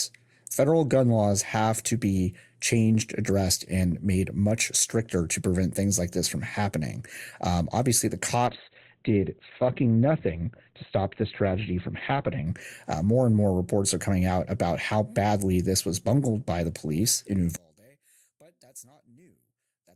federal gun laws have to be changed, addressed, and made much stricter to prevent things like this from happening. Um, obviously, the cops did fucking nothing to stop this tragedy from happening. Uh, more and more reports are coming out about how badly this was bungled by the police in Uvalde, but that's not new. That's